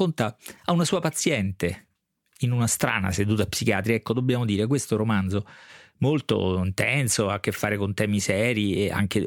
racconta a una sua paziente in una strana seduta psichiatrica. Ecco, dobbiamo dire, questo romanzo molto intenso, ha a che fare con temi seri e anche